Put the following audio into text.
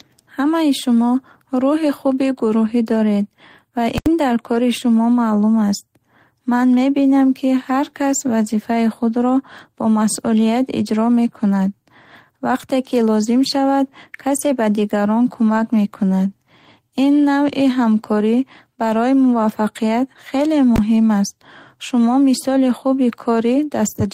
Ҳамаи шумо рӯҳи хуби гурӯҳӣ доред, ва ин дар кори шумо маълум аст. Ман мебинам, ки ҳар кас вазифаи худро бо масъулият иҷро мекунад. Вақте ки лозим шавад, касе ба дигарон кӯмак мекунад. Ин навъи ҳамкорӣ барои муваффақият хеле муҳим аст. Шумо мисоли хуби кори дастаҷамъӣ